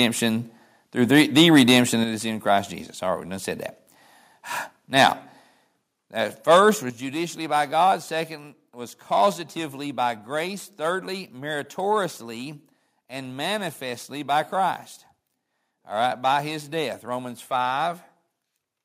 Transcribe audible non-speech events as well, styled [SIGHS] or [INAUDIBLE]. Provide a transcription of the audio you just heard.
redemption, through the, the redemption that is in Christ Jesus. All right, we done said that. [SIGHS] Now, that first was judicially by God. Second was causatively by grace. Thirdly, meritoriously and manifestly by Christ. All right, by his death. Romans 5,